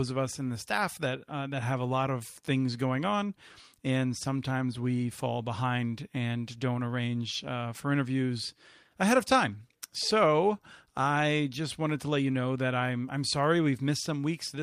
of us in the staff that uh, that have a lot of things going on, and sometimes we fall behind and don't arrange uh, for interviews ahead of time. So I just wanted to let you know that I'm I'm sorry we've missed some weeks this